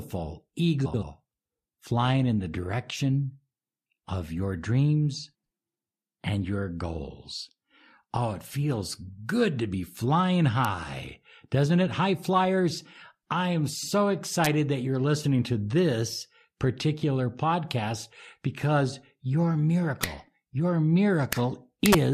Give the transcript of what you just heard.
eagle flying in the direction of your dreams and your goals. Oh, it feels good to be flying high, doesn't it? High flyers, I am so excited that you're listening to this particular podcast because your miracle, your miracle is